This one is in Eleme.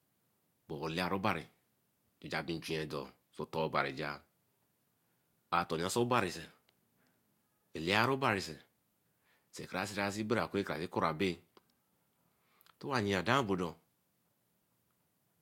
bɛ ɔ-ɔ oleas ru oban. Ja-a bɛ nju nyɛ þɔ oso ɔtɔɔ oban ja-a? A-ɔtɔ ya nsi oban sɛ? Elea-ru oban sɛ? Sɛ ekara sira si bera oku rɛ ekarfa kora abbe? Ntɔ owa yia þamɔ bɔdɔ,